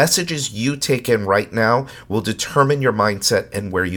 messages you take in right now will determine your mindset and where you